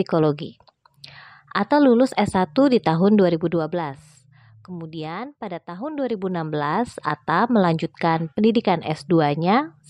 Psikologi atau lulus S1 di tahun 2012. Kemudian pada tahun 2016 Atta melanjutkan pendidikan S2-nya